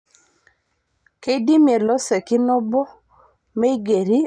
Keidimie losekin obo meigeri